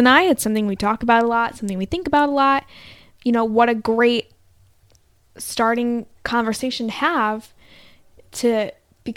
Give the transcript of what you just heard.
and i it's something we talk about a lot something we think about a lot you know what a great starting conversation to have to